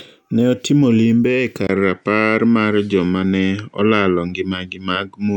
Ne otimo limbe e kar rapar mar joma ne olalo ngimagi bang'